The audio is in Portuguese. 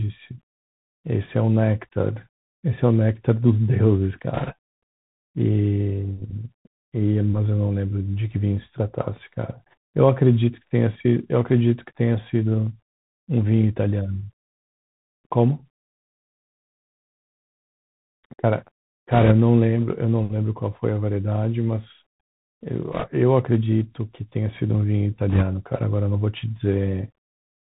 disse: esse é o néctar, esse é o néctar dos deuses, cara. E, e mas eu não lembro de que vinho se tratasse, cara. Eu acredito que tenha sido, eu acredito que tenha sido um vinho italiano. Como? Cara, cara, eu não lembro, eu não lembro qual foi a variedade, mas Eu, eu acredito que tenha sido um vinho italiano, cara. Agora eu não vou te dizer,